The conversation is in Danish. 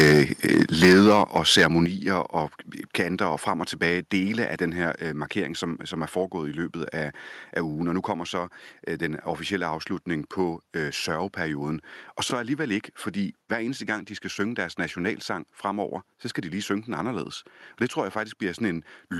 øh, leder og ceremonier og kanter og frem og tilbage dele af den her øh, markering, som, som er foregået i løbet af, af ugen. Og nu kommer så øh, den officielle afslutning på øh, sørgeperioden. Og så alligevel ikke, fordi hver eneste gang, de skal synge deres nationalsang fremover, så skal de lige synge den anderledes. Og det tror jeg faktisk bliver sådan en